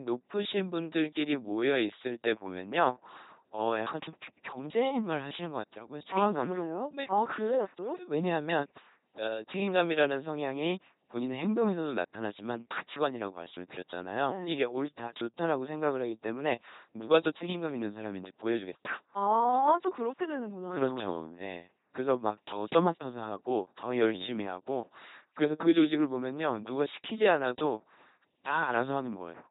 높으신 분들끼리 모여 있을 때 보면요. 어 약간 좀 경쟁을 하시는 것 같더라고요. 아, 책임감으로. 아, 그래요? 네. 아, 그래요 또? 왜냐하면 어, 책임감이라는 성향이 본인의 행동에서도 나타나지만 가치관이라고 말씀을 드렸잖아요. 네. 이게 옳다, 좋다라고 생각을 하기 때문에 누가 더 책임감 있는 사람인지 보여주겠다. 아, 어. 또 그렇게 되는구나. 그렇죠. 예. 그래서 막더 떠맡아서 하고 더 어. 열심히 하고 그래서 그 조직을 보면요. 누가 시키지 않아도 다 알아서 하는 거예요.